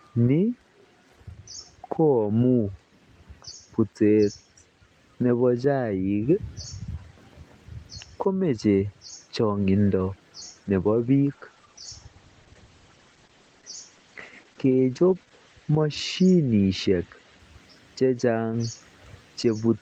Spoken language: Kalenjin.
nii ko amun butet nebo chaik komoche chongindo nebo biik, kechob moshinishek chechang chebute